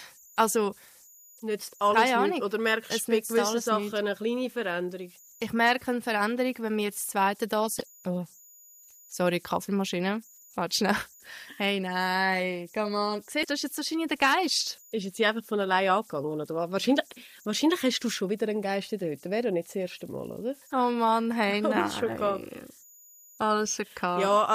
Also, nützt alles Keine Ahnung. Oder merkst es du bei gewissen Sachen nicht. eine kleine Veränderung? Ich merke eine Veränderung, wenn wir jetzt Zweite da sind. Oh, sorry, Kaffeemaschine. Warte schnell. Hey, nein, come on. Siehst du, das ist jetzt wahrscheinlich der Geist. Ist jetzt einfach von allein angegangen, oder? Wahrscheinlich, wahrscheinlich hast du schon wieder einen Geist in dort. Wäre doch nicht das erste Mal, oder? Oh Mann, hey, nein. Alles schon gehabt. Alles schon gehabt. Ja,